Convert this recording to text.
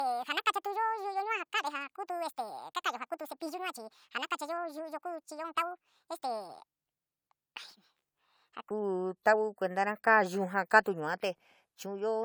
jaa nakachatuyo yu’uyo yua jaa kaade jaa kutu este kokayo jaa kutu cepillu, yua chii janakachayo yu’uyo kuu chiyo inn tau este ja kuu ntau kuenta naa kaa yuja kaa